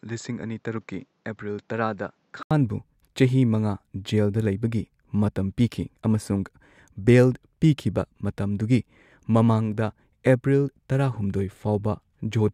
ꯂꯤꯁꯤꯡ ꯑꯅꯤ ꯇꯔꯨꯛꯀꯤ ꯑꯦꯄ꯭ꯔꯤꯜ ꯇꯔꯥꯗ ꯈꯥꯟꯕꯨ ꯆꯍꯤ ꯃꯉꯥ ꯖꯦꯜꯗ ꯂꯩꯕꯒꯤ ꯃꯇꯝ ꯄꯤꯈꯤ ꯑꯃꯁꯨꯡ ꯕꯦꯜ ꯄꯤꯈꯤꯕ ꯃꯇꯝꯗꯨꯒꯤ ꯃꯃꯥꯡꯗ ꯑꯦꯄ꯭ꯔꯤꯜ ꯇꯔꯥꯍꯨꯝꯗꯣꯏ ꯐꯥꯎꯕ